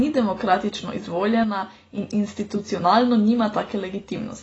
ni demokratično izvoljena in institucionalno nima take legitimnosti.